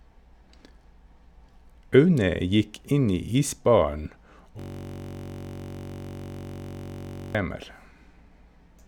Aune gikk inn i isbaren problemer.